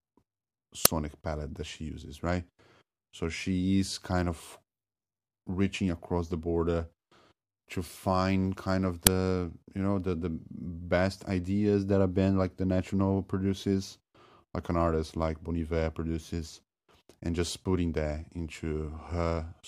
sonic palette that she uses, right? So she is kind of reaching across the border to find kind of the you know the the best ideas that a band like the National produces like an artist like Bon Iver produces, and just putting that into her